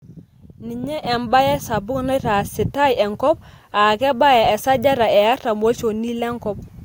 Ninye embaye sapuk naitaaasitai enkop aa kebaya esajata e artam olchoni lenkop.